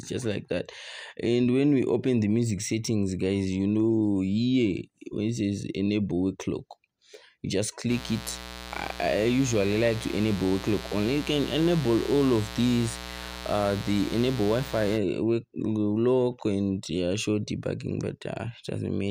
just like that and when we open the misc settings guys you know yeah when it says enable clock you just click it I usually like to enable wake only. You can enable all of these, uh, the enable Wi-Fi uh, wake and yeah, show debugging, but uh, doesn't matter.